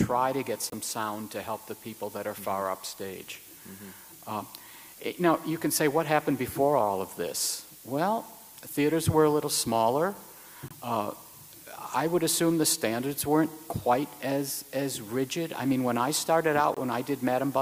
try to get some sound to help the people that are far upstage. Mm -hmm. uh, Eh, now, you can say, what happened before all of this? Well, theaters were a little smaller. Uh, I would assume the standards weren't quite as, as rigid. I mean, when I started out, when I did Madame